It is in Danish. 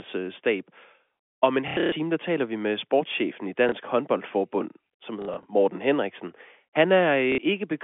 landsholdsstab. Om en halv time, der taler vi med sportschefen i Dansk Håndboldforbund, som hedder Morten Henriksen. Han er øh, ikke